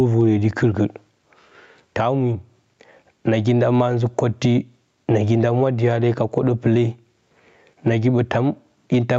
vor yedi kɨ kɨ taa mwi nagi nda ma nzə kotti nagi nda mwadyale ka kod0ə pɨle nagi nagi nda hin tam